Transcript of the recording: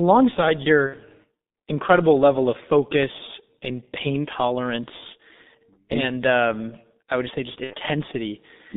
Alongside your incredible level of focus and pain tolerance, mm-hmm. and um, I would just say just intensity,